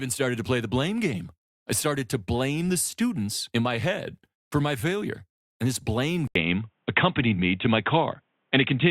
even started to play the blame game. I started to blame the students in my head for my failure. And this blame game accompanied me to my car. And it continued